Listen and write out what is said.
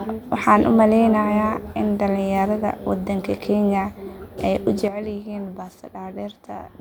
Waxaan u malaynayaa in dhallinyarada wadanka kenya ay u jecel yihiin baasto dadeerta